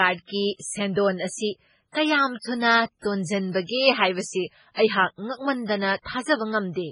ꯀꯥꯔ꯭ꯗꯀꯤ ꯁꯦꯟꯗꯣꯟ ꯑꯁꯤ ꯀꯌꯥꯝ ꯊꯨꯅ ꯇꯣꯖꯟꯕꯒꯦ ꯍꯥꯏꯕꯁꯤ ꯑꯩꯍꯥꯛ ꯉꯛꯃꯟꯗꯅ ꯊꯥꯖꯕ ꯉꯝꯗꯦ